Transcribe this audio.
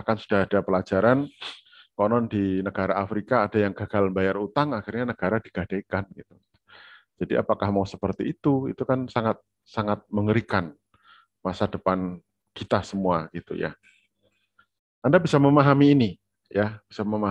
bahkan sudah ada pelajaran konon di negara Afrika ada yang gagal membayar utang, akhirnya negara digadaikan. Gitu. Jadi apakah mau seperti itu? Itu kan sangat sangat mengerikan masa depan kita semua gitu ya. Anda bisa memahami ini ya bisa memahami